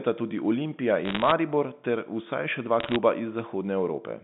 tudi Olimpija in Maribor ter vsaj še dva kluba iz zahodne Evrope.